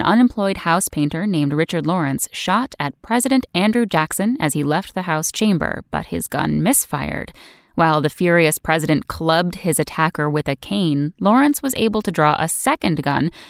unemployed house painter named Richard Lawrence shot at President Andrew Jackson as he left the House chamber, but his gun misfired. While the furious president clubbed his attacker with a cane, Lawrence was able to draw a second gun,